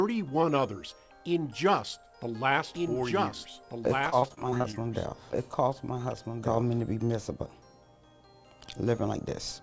31 others in just the last four years. It caused my husband death. It caused me to be miserable, living like this